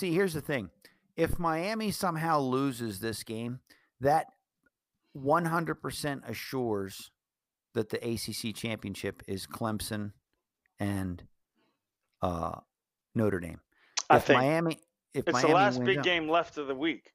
see, here's the thing: if Miami somehow loses this game, that 100% assures that the ACC championship is Clemson and uh, Notre Dame. I if think Miami, if it's Miami the last big up, game left of the week.